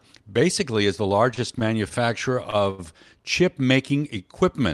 basically is the largest manufacturer of chip making equipment.